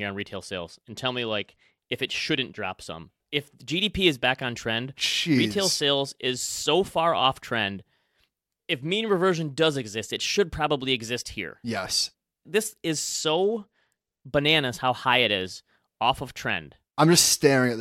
here on retail sales and tell me, like, if it shouldn't drop some if GDP is back on trend, Jeez. retail sales is so far off trend. If mean reversion does exist, it should probably exist here. Yes. This is so bananas how high it is off of trend. I'm just staring at